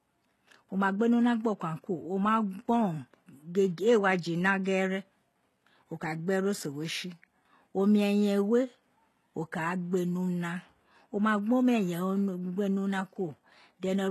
wo ma egbe mima gbọka kuro, o ma gbọrọ, dede éé wa jina gbẹrẹ wo ka gbe erǫsọ we tsi omi ẹyạn we wo ka a gbe ni una wo ma gbe omi eyen. we ni una kuro then